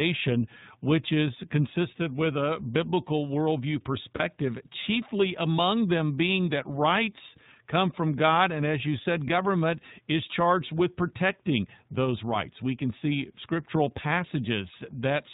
nation, which is consisted with a biblical worldview perspective, chiefly among them being that rights come from God. And as you said, government is charged with protecting those rights. We can see scriptural passages that